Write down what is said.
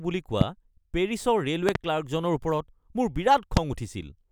বুলি কোৱা পেৰিছৰ ৰে'লৱে' ক্লাৰ্কজনৰ ওপৰত মোৰ বিৰাট খং উঠিছিল।